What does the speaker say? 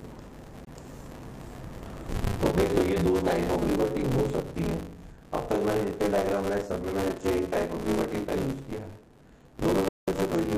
type okay तो ये दो टाइप ऑफ रिवर्टिंग हो सकती है अब तक मैंने जितने डायग्राम बनाए सब में मैंने चेन टाइप ऑफ रिवर्टिंग का यूज़ किया है दोनों में से कोई भी हो